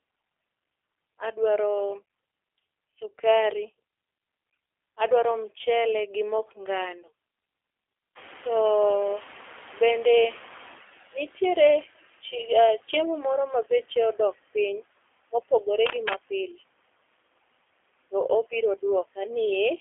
adwaro sukari, adwaro mchele gi mok ngano, to bende nitiere chiemo moro ma beche odok piny mopogore gi ma pile to obiro duoka ni ee